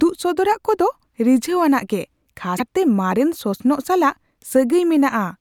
ᱥᱚᱫᱚᱨᱟᱜ ᱠᱚᱫᱚ ᱨᱤᱡᱷᱟᱹᱣᱟᱱᱟᱜ ᱜᱮ, ᱠᱷᱟᱥ ᱠᱟᱨᱛᱮ ᱢᱟᱨᱮᱱ ᱥᱚᱥᱱᱚᱜ ᱥᱟᱞᱟᱜ ᱥᱟᱹᱜᱟᱹᱭ ᱢᱮᱱᱟᱜᱼᱟ ᱾